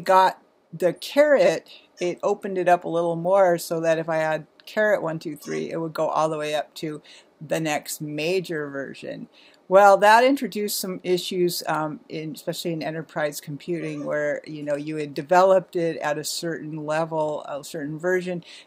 got the caret, it opened it up a little more so that if I had caret 1, 2, 3, it would go all the way up to the next major version. Well, that introduced some issues, um, in, especially in enterprise computing, where you know you had developed it at a certain level, a certain version,